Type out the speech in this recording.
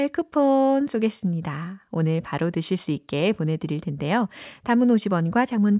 쿠폰 쏘겠습니다. 오늘 바로 드실 수 있게 보내드릴 텐데요. 단문 50원과 장문